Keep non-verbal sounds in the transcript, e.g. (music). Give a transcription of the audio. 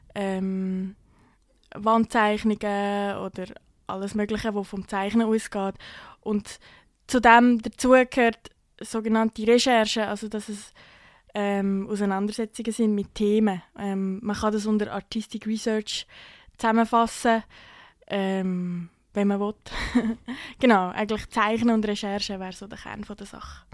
ähm, Wandzeichnungen oder alles Mögliche, was vom Zeichnen ausgeht. Und zu dazu gehört sogenannte Recherche, also dass es ähm, Auseinandersetzungen sind mit Themen. Ähm, man kann das unter Artistic Research zusammenfassen, ähm, wenn man will. (laughs) genau, eigentlich Zeichnen und Recherche wäre so der Kern von der Sache.